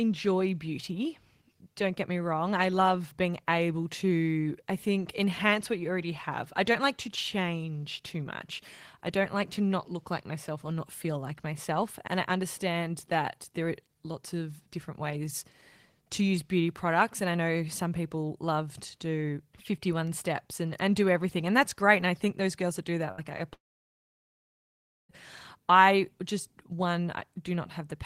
enjoy beauty. Don't get me wrong. I love being able to, I think, enhance what you already have. I don't like to change too much. I don't like to not look like myself or not feel like myself. And I understand that there are lots of different ways to use beauty products. And I know some people love to do 51 steps and, and do everything. And that's great. And I think those girls that do that, like, I applaud I just, one, I do not have the